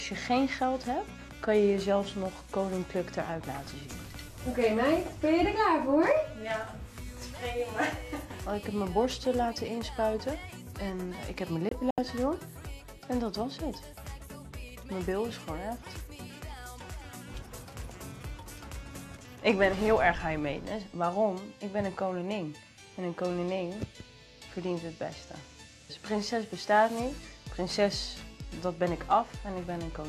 als je geen geld hebt, kan je jezelf nog koninklijk eruit laten zien. Oké okay, meid, ben je er klaar voor? Ja, geen jongen. Ik heb mijn borsten laten inspuiten en ik heb mijn lippen laten doen. En dat was het. Mijn beeld is echt. Ik ben heel erg high maintenance. Waarom? Ik ben een koningin. En een koningin verdient het beste. Dus prinses bestaat niet. Prinses, dat ben ik af en ik ben een